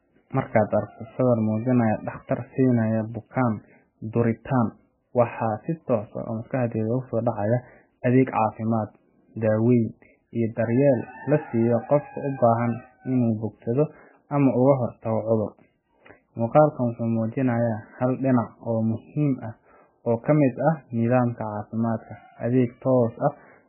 Marka aad aragto sawir muujinaya dhakhtar siinaya bukaan duritaan , waxa si toos ah maskaxda ku soo dhacaya adeeg caafimaad, daaweyn, iyo daryeel la siiyo qofka u baahan inuu bogsado ama uga hortago cudur. Muuqaalkan wuxuu muujinayaa hal dhinac oo muhiim ah oo ka mid ah nidaamka caafimaadka adeeg toos ah